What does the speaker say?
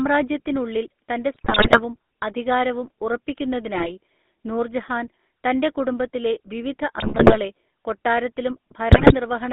സാമ്രാജ്യത്തിനുള്ളിൽ തന്റെ സ്ഥാനവും അധികാരവും ഉറപ്പിക്കുന്നതിനായി, നൂർജഹാൻ തന്റെ കുടുംബത്തിലെ വിവിധ അംഗങ്ങളെ കൊട്ടാരത്തിലും ഭരണനിര്‍വഹണ